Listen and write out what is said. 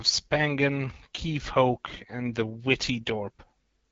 Spangen, Kiefhoek and the Witte Dorp.